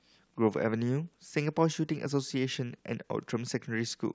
Grove Avenue Singapore Shooting Association and Outram Secondary School